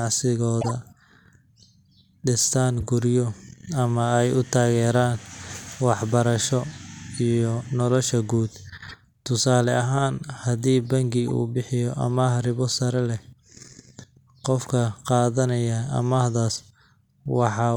ganacsiyadooda, dhistaan guryo, ama ay u taageeraan waxbarasho iyo nolosha guud. Tusaale ahaan, haddii bangi uu bixiyo amaah ribo sare leh, qofka qaadanaya amaahdaas waxa